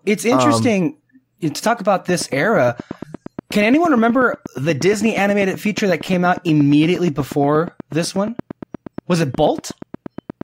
it's um, interesting um, to talk about this era. Can anyone remember the Disney animated feature that came out immediately before this one? Was it Bolt?